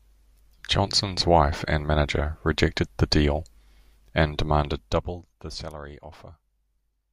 Johnson's wife and manager rejected the deal, and demanded double the salary offer.